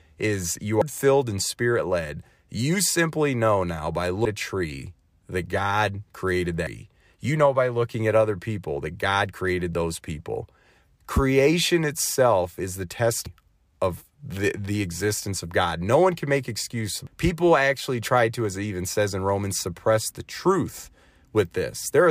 is you filled and spirit led. You simply know now by looking at a tree that God created that tree. You know by looking at other people that God created those people. Creation itself is the testimony of the, the existence of God. No one can make excuse People actually try to, as it even says in Romans, suppress the truth with this. There are